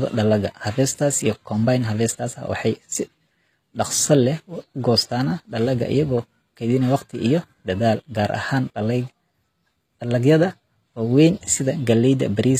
qorsheysan oo hufan, dalagyada waweyn sidha galleyda